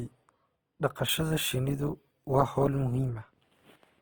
dhaqashada shinnidu waa hawl muhiim ah